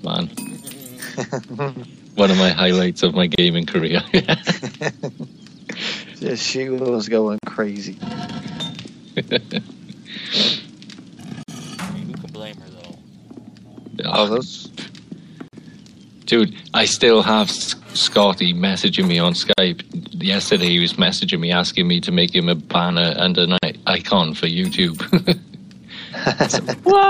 man. One of my highlights of my gaming career. Just she was going crazy. who can blame her though? Oh, Dude, I still have Scotty messaging me on Skype. Yesterday, he was messaging me asking me to make him a banner and an icon for YouTube. so,